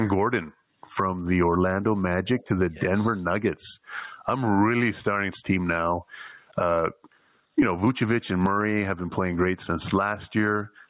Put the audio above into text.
Gordon from the Orlando Magic to the yes. Denver Nuggets. I'm really starting team now. Uh, you know, Vucevic and Murray have been playing great since last year.